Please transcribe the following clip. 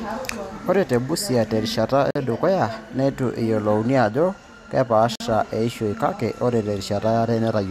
Ore te Busia terishata edukuya neitu eyiolouni ajo kepaasha eishoi kake ore terishata yare